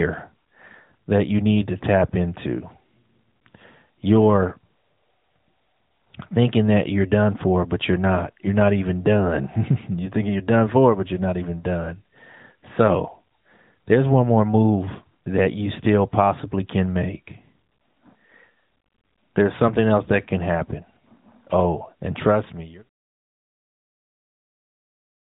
that you need to tap into. You're thinking that you're done for, but you're not. You're not even done. you're thinking you're done for, but you're not even done. So, there's one more move that you still possibly can make. There's something else that can happen. Oh, and trust me, you're going to find it. And you're going to say, hey,